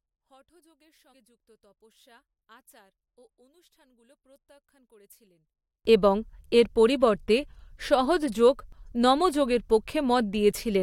হঠযোগের সঙ্গে যুক্ত তপস্যা, আচার ও অনুষ্ঠানগুলো প্রত্যাখ্যান করেছিলেন এবং এর পরিবর্তে সহজ যোগ নম যোগের পক্ষে মত দিয়েছিলেন।